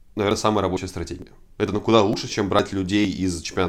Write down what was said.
наверное, самая рабочая стратегия. Это ну, куда лучше, чем брать людей из чемпионата